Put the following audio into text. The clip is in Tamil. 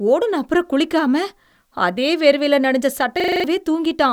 ஓடுன அப்புறம், குளிக்காம அதே வேர்வையில நனைஞ்ச சட்டையோடவே தூங்கிட்டான்.